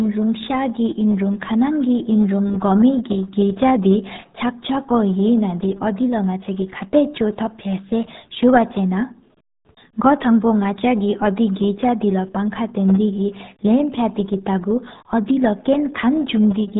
ཁ་ནའི་དགུ་ཨིན་རུང་གོ་མི་གྱེ་གི་ཆག་དི། ཆག་ཆག་ཀོ་ཧེ་ན་དི་འོ་དེ་ལོ། ནག་ཅ་གི་ཁ་ཏ་ཆུ་ཏོབ་ཕ་ཅ་སུ་བ་ཆེ་ན། གོ་ཐང་པོ་ནག་ཅ་གོ་འོ་དེ་གི་ཆག་དི་ལོ། པང་ཁ་ཏེན་དི་ལམ་ཕ་ཏེ་གི་ཏ་གུ། འོ་དེ་ལོ་ཀེན་ཀམ་ཟུང་དེ་གི་འོ་དེ་ཀུམ་པོ།